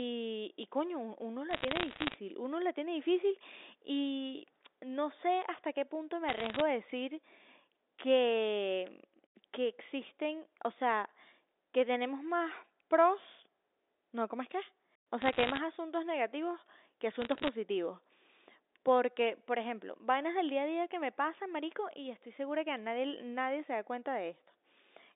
Y, coño, uno la tiene difícil, uno la tiene difícil y no sé hasta qué punto me arriesgo a decir que, que existen, o sea, que tenemos más pros, no, ¿cómo es que? O sea, que hay más asuntos negativos que asuntos positivos. Porque, por ejemplo, vainas del día a día que me pasan, marico, y estoy segura que a nadie, nadie se da cuenta de esto.